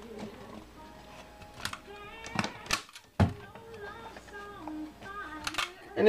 And